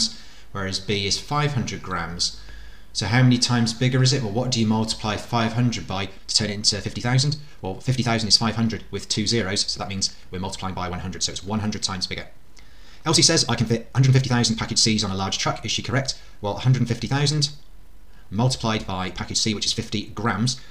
whereas B is 500 grams. So how many times bigger is it? Well, what do you multiply 500 by to turn it into 50,000? Well, 50,000 is 500 with two zeros, so that means we're multiplying by 100, so it's 100 times bigger. Elsie says I can fit 150,000 package Cs on a large truck. Is she correct? Well, 150,000 multiplied by package C, which is 50 grams,